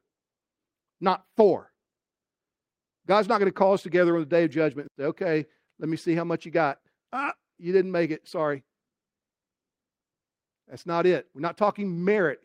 Not for. God's not going to call us together on the day of judgment say, okay, let me see how much you got. Ah, you didn't make it. Sorry. That's not it. We're not talking merit